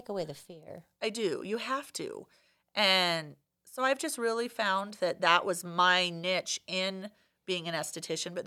away the fear. I do. You have to. And so I've just really found that that was my niche in being an esthetician, but